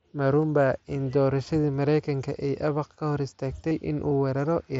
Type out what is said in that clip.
Ma runbaa in doorashadii Maraykanka ay Abaq ka hor istaagtay in uu weeraro